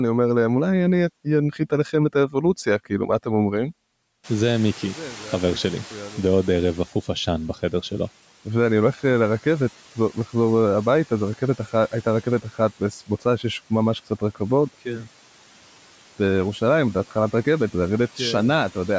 אני אומר להם, אולי אני אנחית עליכם את האבולוציה, כאילו, מה אתם אומרים? זה מיקי, זה, זה חבר זה שלי, בעוד ערב אפוף עשן בחדר שלו. ואני הולך אה, לרכבת, לחזור, לחזור אה, הביתה, זו רכבת אחת, הייתה רכבת אחת במוצא שיש ממש קצת רכבות. כן. בירושלים, את תחנת רכבת, לרדת כן. שנה, אתה יודע,